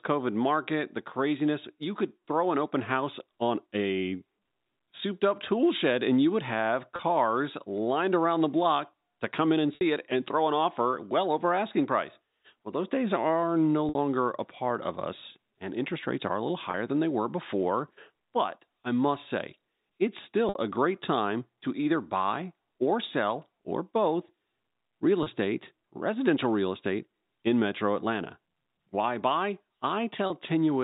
COVID market, the craziness. You could throw an open house on a souped up tool shed and you would have cars lined around the block to come in and see it and throw an offer well over asking price. Well, those days are no longer a part of us, and interest rates are a little higher than they were before. But I must say, it's still a great time to either buy or sell or both real estate, residential real estate in metro Atlanta. Why buy? I tell tenuous